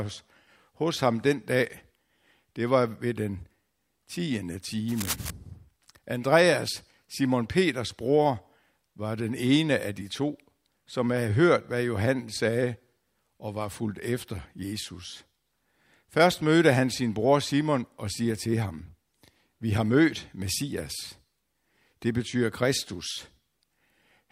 os, hos ham den dag. Det var ved den tiende time. Andreas, Simon Peters bror, var den ene af de to, som havde hørt, hvad Johan sagde, og var fulgt efter Jesus. Først mødte han sin bror Simon og siger til ham, vi har mødt Messias. Det betyder Kristus.